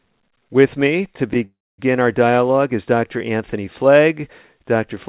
With me to begin our dialogue is Dr. Anthony Flagg. Dr.